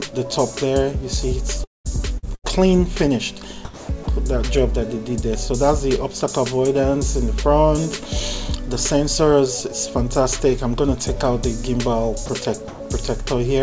the top there you see it's clean finished that job that they did there so that's the obstacle avoidance in the front the sensors It's fantastic i'm gonna take out the gimbal protect protector here